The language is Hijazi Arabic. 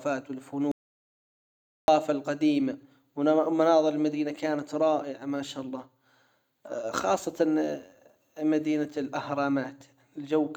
والفنون. والثقافة القديمة ومناظر المدينة كانت رائعة ما شاء الله خاصة مدينة الاهرامات الجو